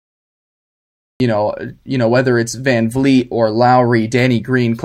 defensively, you know, you know whether it's Van Vleet or Lowry, Danny Green,